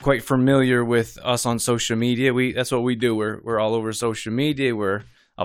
quite familiar with us on social media, we that's what we do. We're we're all over social media. We're a